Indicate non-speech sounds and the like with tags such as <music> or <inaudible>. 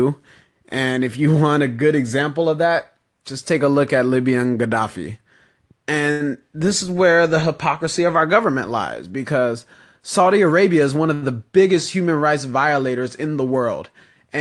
And if you <laughs> want a good example of that, just take a look at Libyan Gaddafi. And this is where the hypocrisy of our government lies because Saudi Arabia is one of the biggest human rights violators in the world.